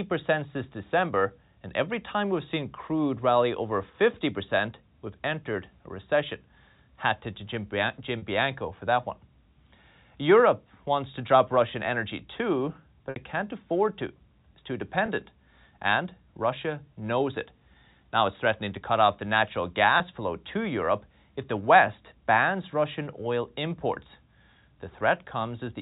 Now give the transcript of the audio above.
80% since December, and every time we've seen crude rally over 50%, we've entered a recession. Hat tip to Jim, Bian- Jim Bianco for that one. Europe wants to drop Russian energy too, but it can't afford to. It's too dependent. And Russia knows it. Now it's threatening to cut off the natural gas flow to Europe if the West bans Russian oil imports. The threat comes as the